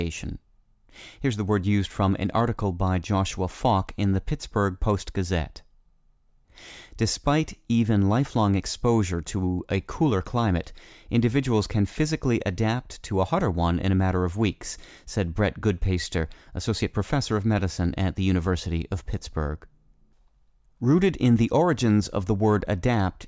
Here's the word used from an article by Joshua Falk in the Pittsburgh Post Gazette. Despite even lifelong exposure to a cooler climate, individuals can physically adapt to a hotter one in a matter of weeks, said Bret Goodpaster, associate professor of medicine at the University of Pittsburgh. Rooted in the origins of the word adapt